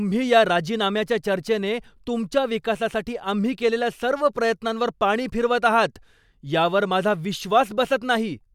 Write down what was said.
तुम्ही या राजीनाम्याच्या चर्चेने तुमच्या विकासासाठी आम्ही केलेल्या सर्व प्रयत्नांवर पाणी फिरवत आहात, यावर माझा विश्वास बसत नाही.